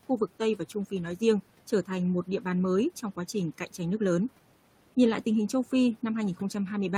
khu vực Tây và Trung Phi nói riêng trở thành một địa bàn mới trong quá trình cạnh tranh nước lớn. Nhìn lại tình hình châu Phi năm 2023,